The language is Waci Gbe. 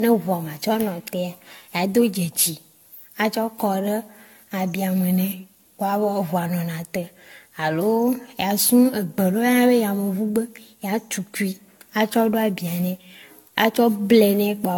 ne eʋua ma tsɔ nɔtea, y do dze tsi, a tsɔ kɔɖe abia me ne kpɔa be eʋua nɔna te. Alo ya sɔ̃ egbe ɖe o yɔna be yevu gbe ya tsukui a tsɔ ɖo abia nɛ a tsɔ blɛ nɛ kpɔa